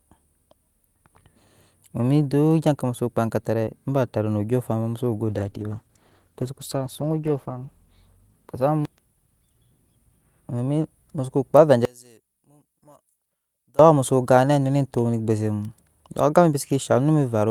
domin duk egya mu so kpaa ekatarai iba tare no ondyɔon fan ba musu go edadi ba kpe suku sat suŋ andyɔɔnfan domin musu kpaa avɛɛ je ze duk awamu sa gan anet waa nuna entɔ eme eggbuse mu aga jebi seke shan onum varoɔ